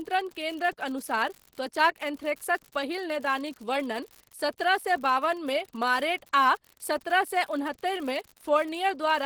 नियन्त्रण केन्द्रक अनुसार, त्वचाक एन्थ्रेक्सक, पहिल नैदानिक वर्णन, सतरह सए बावनमे मारेट, आ सतरह सए उनहत्तरिमे, फोरनियर द्वारा